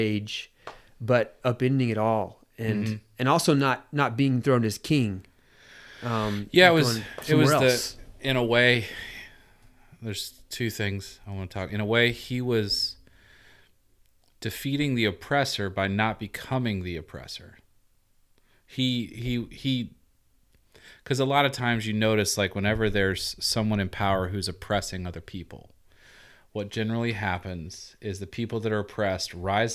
rage, but upending it all and mm-hmm. and also not not being thrown as king. Um, yeah, it was it was else. the in a way. There's two things I want to talk. In a way, he was defeating the oppressor by not becoming the oppressor. He he he because a lot of times you notice like whenever there's someone in power who's oppressing other people what generally happens is the people that are oppressed rise